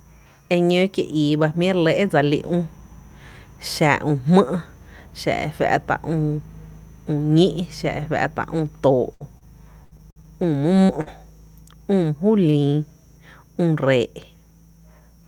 Eñóo kié ii ba jmí’ re lɇ dse lí üü, xa ü jmý’, xa e fá’tá’ ü ü ñí’, xá e fá’ta’ ü too’, üü my mó, üü my jülin, üü ree’.